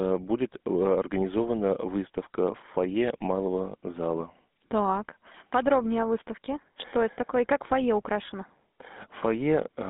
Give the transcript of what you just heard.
э, будет э, организована выставка в фойе малого зала. Так, подробнее о выставке. Что это такое и как фойе украшено? Фойе э,